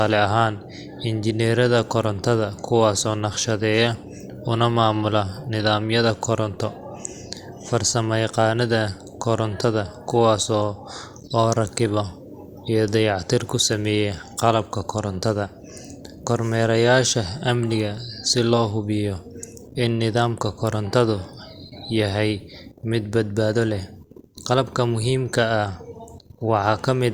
ahan, injinerada korontada kuwas oo naqshadeya una mamula nidamyada koronto, farsama yaqanada korontada kuwas oo rakibo oo dayac tir kusameyo qalabka korontada, kormereyasha amniga sii lohubiyo in nidamku korontadu yahay mid badbado leh, qalabka muhimka ah waxa kamid